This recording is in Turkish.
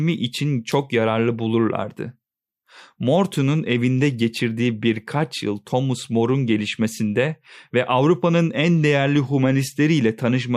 için çok yararlı bulurlardı. Morton'un evinde geçirdiği birkaç yıl Thomas More'un gelişmesinde ve Avrupa'nın en değerli humanistleriyle